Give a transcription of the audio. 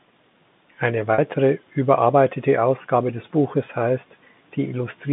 Eine weitere überarbeitete Ausgabe des Buches heißt "Die illustrierte